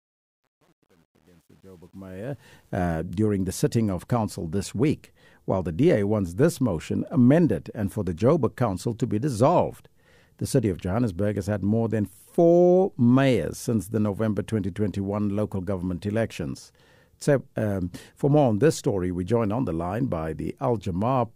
motion of no confidence against the Joburg mayor uh, during the sitting of council this week, while the DA wants this motion amended and for the Joburg council to be dissolved. The city of Johannesburg has had more than four mayors since the November 2021 local government elections. So, um, for more on this story, we join on the line by the Al Jama-ah